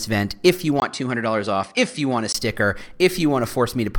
event, if you want $200 off, if you want a sticker, if you want to force me to